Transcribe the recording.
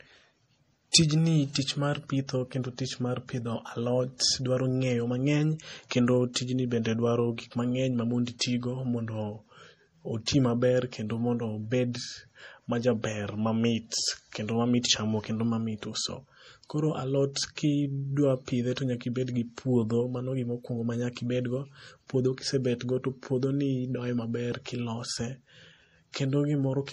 Tijni tich mar pitho kendo tich mar pidho alot dwaro ng'eyo mang'eny kendo tijni bende dwaro gik mang'eny ma monditigo mondo oti maber kendo mondo obed majaber mamit kendo mamit chamo kendo mamit uso. Koro alot kidwa pidhe to nyaka ibed gi puodho, mano gimokwongo manyaka ibedgo. Puodho kisebetgo to puodhoni idoye maber kilose kendo gimoro